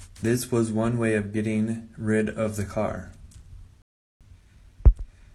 This was one way of getting rid of the car.